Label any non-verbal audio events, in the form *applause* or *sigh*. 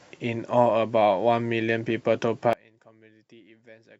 *noise* in all about one million people took part in community events